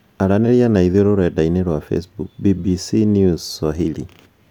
Aranĩria na ithuĩ rurendainĩ rwa Facebook, BBC NewsSwahili.